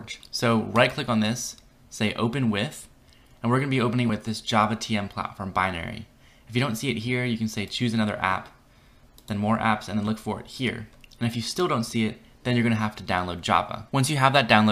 So right-click on this, say Open With, and we're going to be opening with this Java TM platform binary. If you don't see it here, you can say choose another app, then more apps, and then look for it here. And if you still don't see it, then you're going to have to download Java. Once you have that